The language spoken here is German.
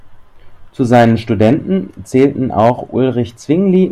Zu seinen Studenten zählten auch Ulrich Zwingli